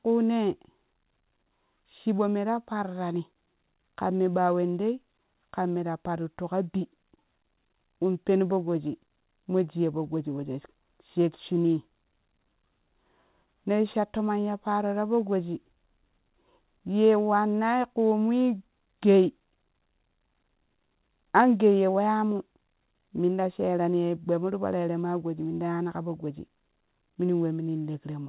lonkune chibomera parrani ka me ɓawendei kan mera parittu ka bi in penpoo goji mo jiye po goji wejo shek shunii neri sha tomon ya parora po goji ye wannan ku mooo gei angei ye weyamu minta shera ni ya gbeemu ti po re-re ma goji minta yanika poo goji minin we minin lekremu